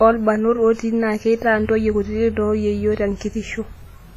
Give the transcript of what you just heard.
oo lbarnot otii naa keitaa ntoyie kutiti noo yieyo te kitisho